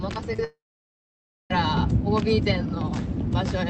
任せくら、ここ B 店の場所